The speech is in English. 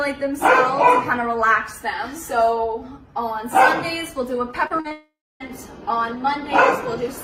themselves and kind of relax them. So on Sundays, we'll do a peppermint scent. On Mondays, we'll do